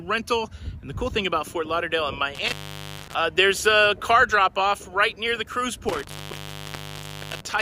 rental. And the cool thing about Fort Lauderdale and Miami, uh, there's a car drop off right near the cruise port. Toyota